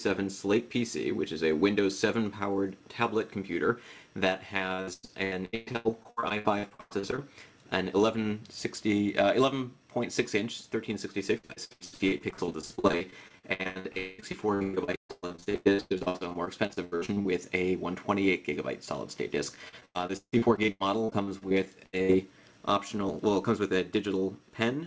7 Slate PC, which is a Windows 7 powered tablet computer that has an Intel Core i5 processor, an 1160, uh, 11.6 inch 1366 by 768 pixel display, and a 64 gigabyte solid state disk. There's also a more expensive version with a 128 gigabyte solid state disk. Uh, the 64 gig model comes with a optional, well it comes with a digital pen